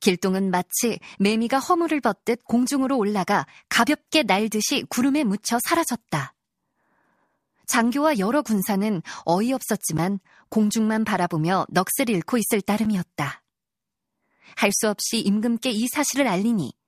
길동은 마치 매미가 허물을 벗듯 공중으로 올라가 가볍게 날듯이 구름에 묻혀 사라졌다. 장교와 여러 군사는 어이없었지만 공중만 바라보며 넋을 잃고 있을 따름이었다. 할 수 없이 임금께 이 사실을 알리니